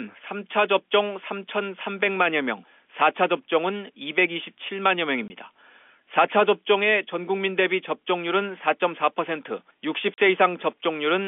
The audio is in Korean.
3차 접종 3,300만여 명, 4차 접종은 227만여 명입니다. 4차 접종의 전 국민 대비 접종률은 4.4%, 60세 이상 접종률은